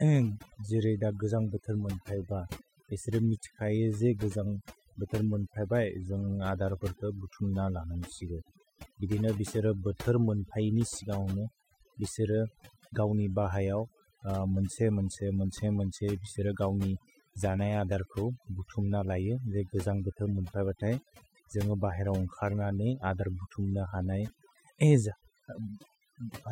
ए, जेरे द गिजन्ग् बतरओ मन्पए ब, विसेर मित्कये जे गिजन्ग् बतरओ मन्पए ब ए जन्ग् अदर्फेर्क बुतुम् न लनन्ग् सिगो। भिदीन विसेर बतरओ मन्पए नि सिगौन, विसेर गौनि बहयओ, मन्छे, मन्छे, मन्छे, विसेर गौनि जनए अदर्फेर्क बुतुम् न लैए, जे गिजन्ग् बतरओ मन्पए ब तए, जेन्ग बहेरओ न्ग्खर्नने अदर् बुतुम् न हनए। ए ज,